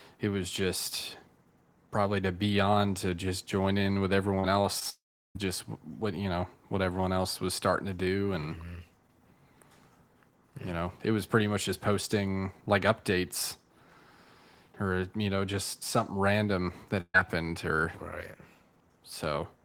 it was just probably to be on to just join in with everyone else, just what you know what everyone else was starting to do and. Mm-hmm. You know, it was pretty much just posting like updates or you know just something random that happened or right so